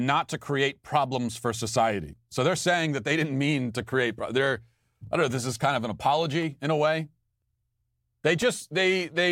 not to create problems for society. So they're saying that they didn't mean to create. They're, I don't know. This is kind of an apology in a way they just they they